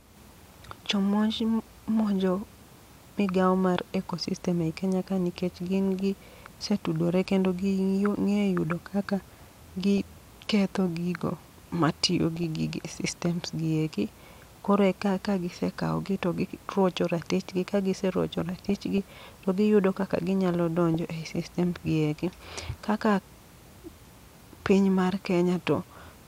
Jomonj monjo migawo mar Ecosystem ei Kenya ka nikech gin gi setudore. Kendo ging'e yudo kaka gi ketho gigo matiyo gi gigi e systems gi eki. Koro e ka ka gisekawo gi to girocho ratichgi, kagiserocho ratichgi to giyudo kaka ginyalo donjo ei systems gi eki. Kaka piny mar Kenya to